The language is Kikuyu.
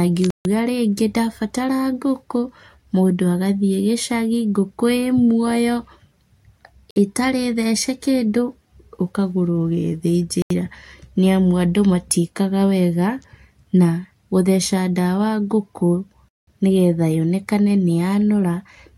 ngiuga rĩngĩ ndabatara ngũkũ mũndũ agathiĩ gĩcagi ngũkũ ĩĩ muoyo ĩtarĩ thece kĩndũ ũkagũra ũgethĩnjĩra nĩamu andũ matiĩkaga wega na gũtheca ndawa ngũkũ nĩgetha yonekane nĩ yanora